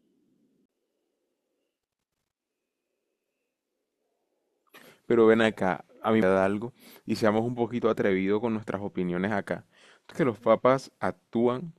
Pero ven acá, a mí curiosidad algo y seamos un poquito atrevidos con nuestras opiniones acá. ¿Tú que los papas actúan